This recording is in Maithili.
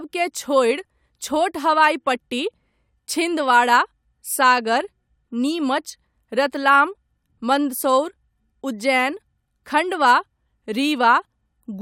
सबकेँ छोड़ि, छोट हवाइ पट्टी, छिन्दवाड़ा, सागर, नीमच, रतलाम, मन्दसौर, उज्जैन, खण्डवा, रीवा,